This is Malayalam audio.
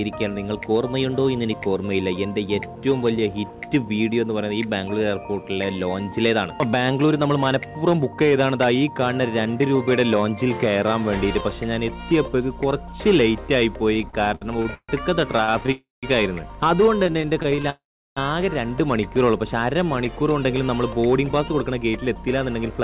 എത്തിയിരിക്കുകയാണ് നിങ്ങൾക്ക് ഓർമ്മയുണ്ടോ എന്ന് എനിക്ക് ഓർമ്മയില്ല എൻ്റെ ഏറ്റവും വലിയ ഹിറ്റ് വീഡിയോ എന്ന് പറയുന്നത് ഈ ബാംഗ്ലൂർ എയർപോർട്ടിലെ ലോഞ്ചിലേതാണ് ബാംഗ്ലൂർ നമ്മൾ മനഃപൂർവ്വം ബുക്ക് ചെയ്താണ് ഈ കാണുന്ന രണ്ട് രൂപയുടെ ലോഞ്ചിൽ കയറാൻ വേണ്ടിയിട്ട് പക്ഷേ ഞാൻ എത്തിയ വന്നപ്പോഴേക്ക് കുറച്ച് ലേറ്റ് ആയി പോയി കാരണം ഒട്ടുക്കത്തെ ട്രാഫിക് ആയിരുന്നു അതുകൊണ്ട് തന്നെ എന്റെ കയ്യിൽ ആകെ രണ്ട് മണിക്കൂറുള്ളൂ പക്ഷെ മണിക്കൂർ ഉണ്ടെങ്കിലും നമ്മൾ ബോർഡിംഗ് പാസ് കൊടുക്കുന്ന ഗേറ്റിൽ എത്തില്ല എന്നുണ്ടെങ്കിൽ